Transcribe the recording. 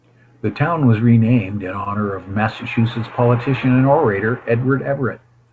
The town was renamed in honor of Massachusetts politician and orator Edward Everett.